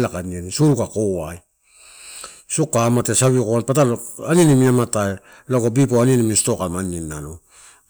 kai aniani, suru kai koai sokai amatia sovioko patalo aniani amini amatai logo before aniani anini store kamalo aniani.